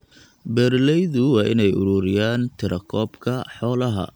Beeralaydu waa inay ururiyaan tirakoobka xoolaha.